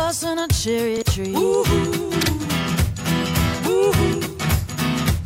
horse and a cherry tree. Ooh. Ooh.